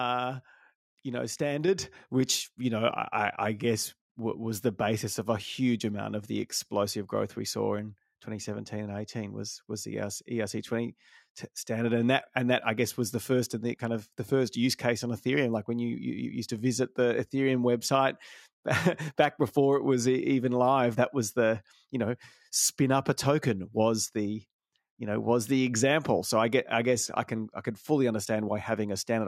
Uh, you know, standard, which you know, I, I guess w- was the basis of a huge amount of the explosive growth we saw in 2017 and 18 was was the ERC, ERC 20 t- standard, and that and that I guess was the first and the kind of the first use case on Ethereum. Like when you, you, you used to visit the Ethereum website back before it was even live, that was the you know spin up a token was the you know was the example so i get i guess i can i can fully understand why having a